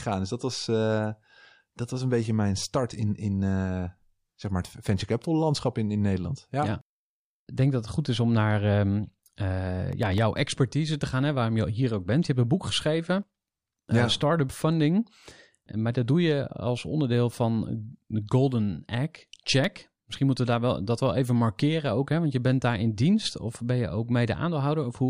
gegaan. Dus dat was, dat was een beetje mijn start in, in, zeg maar, het venture capital landschap in, in Nederland. Ja. Ik denk dat het goed is om naar ehm, eh, ja, jouw expertise te gaan, hè, waarom je hier ook bent. Je hebt een boek geschreven, uh, Startup Funding. Maar dat doe je als onderdeel van de Golden Egg Check. Misschien moeten we daar wel, dat wel even markeren ook, hè? want je bent daar in dienst of ben je ook mede aandeelhouder of hoe,